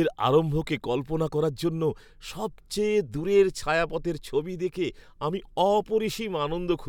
আরম্ভকে কল্পনা করার জন্য সবচেয়ে দূরের ছায়াপথের ছবি দেখে আমি অপরিসীম আনন্দ